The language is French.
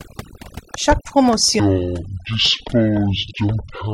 Chaque promotion dispose d'un